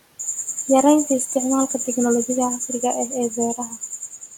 Yaraynta isticmaalka tignoolajiyada casriga ah ee beeraha.